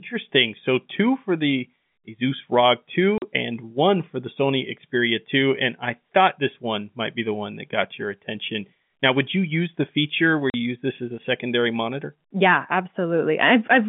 Interesting. So two for the Asus ROG 2 and one for the Sony Xperia 2. And I thought this one might be the one that got your attention. Now, would you use the feature where you use this as a secondary monitor? Yeah, absolutely. I've I've